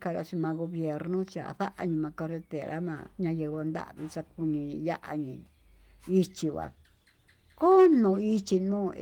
xhí mal gobierno cha'á vayuu ma'a carretera ma'a nayinguó nramii xakuni ya'á ñii ichí va'á kono ichí nuu